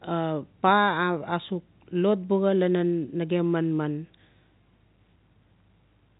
paa asuk lot buxa lalon nagem manman.